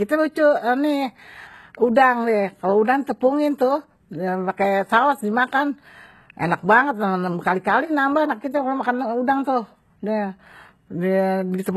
kite lucu, ini udang, kalau udang tepungin tuh, pakai saos dimakan, enak banget, bekali-kali nambah anak kite kalau makan udang tuh, disepungin